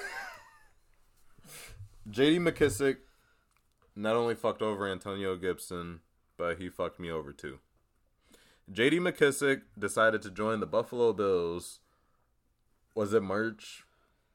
J.D. McKissic not only fucked over Antonio Gibson, but he fucked me over too. J.D. McKissic decided to join the Buffalo Bills. Was it March?